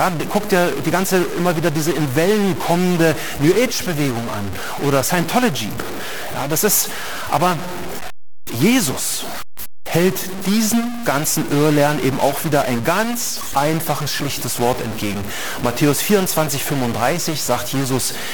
guckt ja die ganze immer wieder diese in Wellen kommende New Age Bewegung an oder Scientology. Ja, das ist, aber Jesus hält diesen ganzen Irrlern eben auch wieder ein ganz einfaches, schlichtes Wort entgegen. Matthäus 24, 35 sagt Jesus,